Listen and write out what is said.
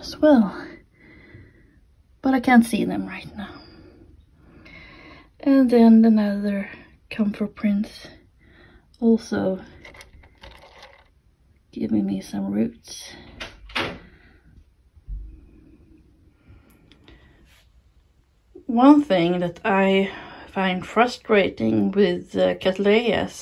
as well but I can't see them right now and then another Comfort Prince also giving me some roots one thing that I find frustrating with uh, Cattleyas